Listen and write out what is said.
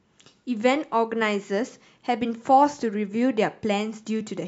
event organisers have been force to review their plans due to the